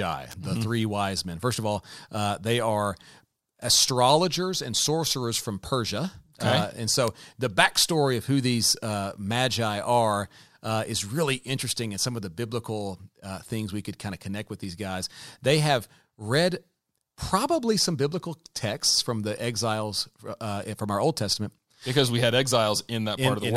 the mm-hmm. three wise men. First of all, uh, they are astrologers and sorcerers from Persia. Okay. Uh, and so the backstory of who these uh, magi are uh, is really interesting and some of the biblical uh, things we could kind of connect with these guys. They have read probably some biblical texts from the exiles uh, from our Old Testament, because we had exiles in that part in, of the in